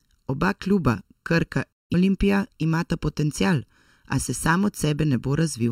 Oba kluba, Krka Olimpija, imata potencial, a se sam od sebe ne bo razvil.